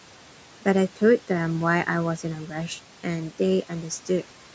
but I Told them why I was in A rush and they understood